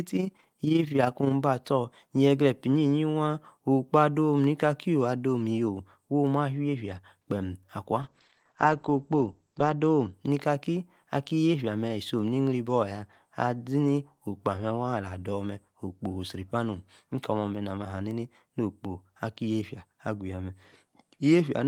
yeifia, kuu, ba-stor, negre-epa iyin-yi, waa, okpo, adom, ni kaki, yooh, adom yooh, wooh ma, fiefia, kpem, akwa, ako-okpo ba-doom,-ni-kaki aki-yeifia. amme, isom, ni-iyri-bal, yaa, azi-ni-okpo, amemee-waa, ala-dor, mme, okpo, oh sri-paa, nom. ni-kor momme, nam-oni, aya, ni-ni okpo akie, yeifia, agu-yaa. mme, yeifia, ana,